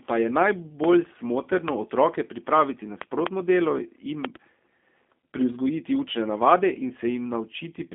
pa je najbolj smotrno otroke pripraviti na sprotno delo, jim privzgojiti učne navade in se jim naučiti